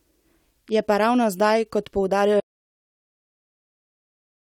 Je pa ravno zdaj, kot poudarjajo